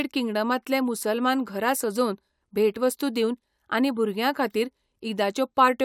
किंगडमांतले मुसलमान घरां सजोवन, भेटवस्तू दिवन आनी भुरग्यांखातीर ईदाच्यो पार्ट्यो